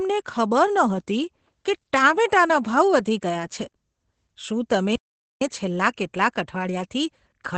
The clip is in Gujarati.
તમને ખબર નહોતી કે ટામેટાના ભાવ વધી ગયા છે? શું તમે છેલ્લા કેટલાક અઠવાડિયાથી